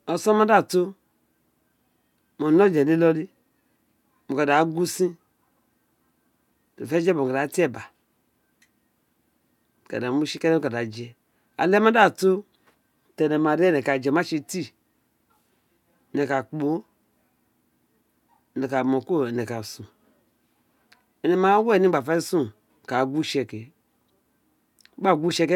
ọson ma da to mo né oje ní iloli mo ka da gun usin tí o fé jé eba ka da ti éè ẹba mo ka da mu tsi énè kada je alè ma da tó ténè ma tsi tea énè ka kpónè ka mó kuro énè ka sun énè́ sun énè ka guwo itse ke énè gba gu wi itse ke